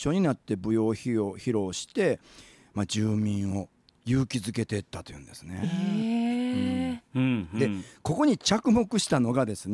緒になって舞踊を披露して、まあ、住民を勇気づけていったというんですね。でここに着目したのがです